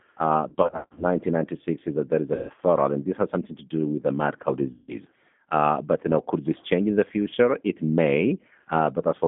Uh, but up to 1996 is that there is a deferral, and this has something to do with the mad cow disease. Uh, but you know, could this change in the future? It may. Uh, but as for